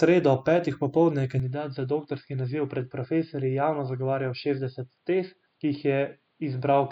sredo ob petih popoldne je kandidat za doktorski naziv pred profesorji javno zagovarjal šestdeset tez, ki si jih je izbral